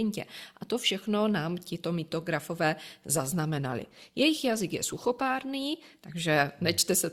A to všechno nám tito mitografové zaznamenali. Jejich jazyk je suchopárný, takže nečte se